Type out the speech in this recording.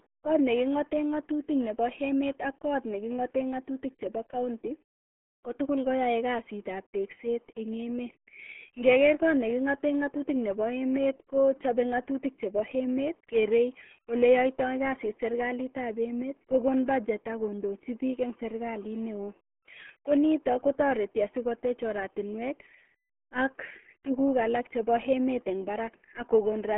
Kot neking'ote ng'atutik nebo emet ak kot cheking'ote ng'atutik chebo county kotugul koyoei kasitab tekset eng' emet ngeker kot neking'ote ng'otutik nebo emet kochobei ng'atutik chebo emet kerei ole yoitoi kasit serikalitab emet kokon budget akondoi biik eng' serikalit neo ko nito kotoreti asikotech oratinwek ak tukuk alak chebo emet eng' barak akokon